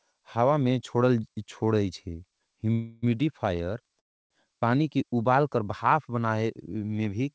हावा में छोड़ जायचे। हुमिडिफायर। पानी के उबाल कर भाफ बनाये में भी